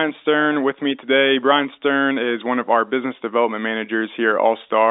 Stern with me today. Brian Stern is one of our business development managers here at All Star,